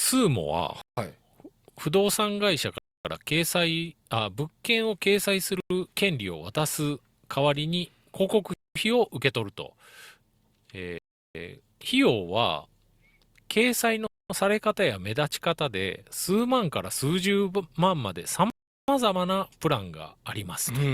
スーモは、はい不動産会社から掲載あ物件を掲載する権利を渡す代わりに広告費を受け取ると、えー、費用は掲載のされ方や目立ち方で数万から数十万までさまざまなプランがありますと。